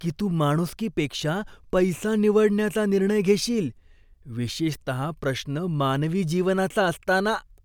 की तू माणुसकीपेक्षा पैसा निवडण्याचा निर्णय घेशील, विशेषतः प्रश्न मानवी जीवनाचा असताना.